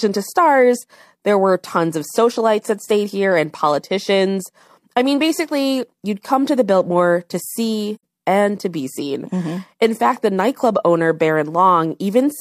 to stars, there were tons of socialites that stayed here and politicians. I mean, basically, you'd come to the Biltmore to see and to be seen. Mm-hmm. In fact, the nightclub owner, Baron Long, even set